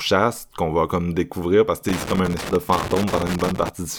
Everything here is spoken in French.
pourchasse, qu'on va comme découvrir, parce que c'est comme un espèce de fantôme pendant une bonne partie du